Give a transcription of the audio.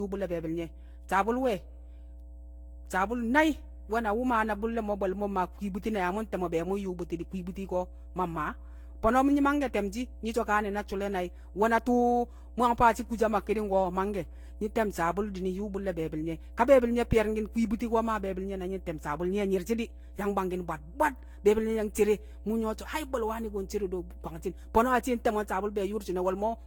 bu̱lle̱ be̱e̱bi̱l nye̱. Sabul we̱, sabul nai̱ nwe̱ na wu̱ maa na bu̱lle̱ bo̱l mo̱ nkwii bu̱ti̱ na mu̱ nte̱mo̱ mu̱ nyu̱u̱ bu̱ti̱ di̱ kwii bu̱ti̱ ko̱ ma mmaa. Fo̱no̱ ko̱ nyi̱ mangke̱ te̱mshi̱ nyi̱ so̱ nwe̱ na sule nai̱. Nwe̱ na tu̱u̱ mu̱ yang faashi̱ kusam kɪni̱ng o̱? Mangke̱. Nyi̱ te̱m sabul di̱ ny̱i̱ yu̱u̱ bu̱lle̱ be̱e̱bi̱l nye̱, ka be̱e̱bi̱l nye̱ fi̱ye̱ri̱ngki̱n kwii bu̱ti̱ ko̱ maa be̱e̱bi̱l nye̱ na nyi̱ nte̱m sabul nyi̱ we̱ nyi̱r shi̱ di̱, di̱ yang bwangki̱n bwad bwad be̱e̱bi̱l nye̱ yang cere mu̱ nyu̱wo̱ so̱ ai bo̱l wani̱ ko̱, bo̱l wani ko̱ nshero do kwanshi̱n. Fo̱no̱ ashe nte̱mo̱ nsabul be̱e̱ nyu̱u̱ bu̱ti̱ di̱shi̱n e̱. Wo̱lmo̱